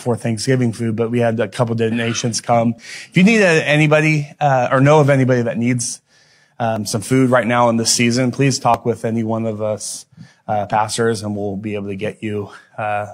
before Thanksgiving food, but we had a couple donations come. If you need anybody uh, or know of anybody that needs um, some food right now in this season, please talk with any one of us uh, pastors and we'll be able to get you uh,